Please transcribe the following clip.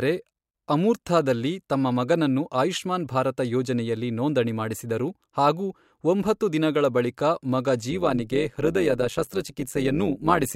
ಅಮೂರ್ಥಾ ದಲ್ಲಿ ತಮ್ಮ ಮಗನನ್ನು ಆಯುಷ್ಮಾನ್ ಭಾರತ ಯೋಜನೆಯಲ್ಲಿ ನೋಂದಣಿ ಮಾಡಿಸಿದರು ಹಾಗೂ ಒಂಭತ್ತು ದಿನಗಳ ಬಳಿಕ ಮಗ ಜೀವಾನಿಗೆ ಹೃದಯದ ಶಸ್ತ್ರಚಿಕಿತ್ಸೆಯನ್ನೂ ಮಾಡಿಸಿದರು.